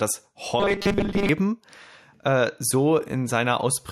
das heutige Leben äh, so in seiner Ausprägung